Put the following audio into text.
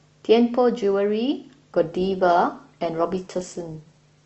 Tianpo Jewellery Godiva and Robitussin